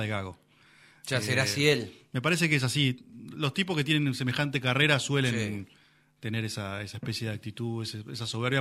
de Gago. Ya será eh, así él. Me parece que es así. Los tipos que tienen semejante carrera suelen tener esa, especie de actitud, esa soberbia,